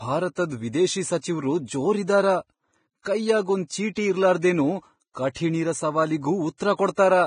ಭಾರತದ್ ವಿದೇಶಿ ಸಚಿವ್ರು ಜೋರ್ ಇದ್ದಾರ, ಕೈಯಾಗ್ ಒಂದ್ ಚೀಟಿ ಇರ್ಲಾರ್ದೆನು ಕಠಿಣಿರ ಸವಾಲಿಗೂ ಉತ್ರಾ ಕೊಡ್ತಾರ.